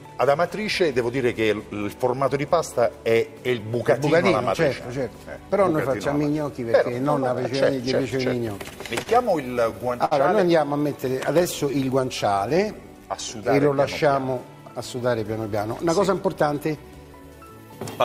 Ad Amatrice devo dire che il formato di pasta è il bucatino, il bucatino alla matriciana. Certo, certo. Eh, Però noi facciamo i gnocchi perché Però, eh, nonna no, piaceva, certo, gli certo, piacevano i certo. gnocchi. Mettiamo il guanciale. Allora, noi andiamo a mettere adesso il guanciale. A sudare. E lo lasciamo... Piano a sudare piano piano. Una sì. cosa importante...